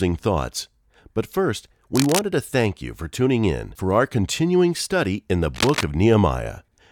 thoughts. But first, we wanted to thank you for tuning in for our continuing study in the book of Nehemiah.